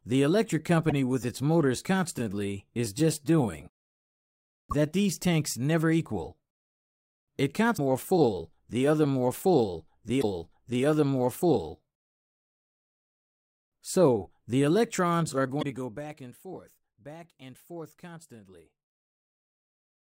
the electric company with its motors constantly is just doing that these tanks never equal. It constantly more full, the other more full, the full, the other more full. So, the electrons are going to go back and forth, back and forth constantly.